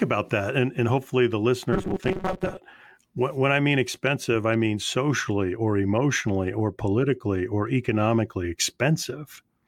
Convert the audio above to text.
about that, and, and hopefully the listeners will think about that. When I mean expensive, I mean socially or emotionally or politically or economically expensive